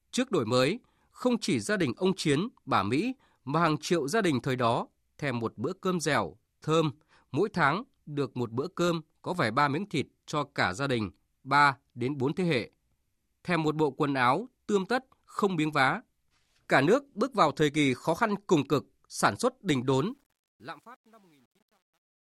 Trước đổi mới, không chỉ gia đình ông Chiến, bà Mỹ mà hàng triệu gia đình thời đó thèm một bữa cơm dẻo, thơm, mỗi tháng được một bữa cơm có vài ba miếng thịt cho cả gia đình, ba đến bốn thế hệ. Thèm một bộ quần áo tươm tất, không biếng vá, Cả nước bước vào thời kỳ khó khăn cùng cực, sản xuất đình đốn, lạm phát năm 1987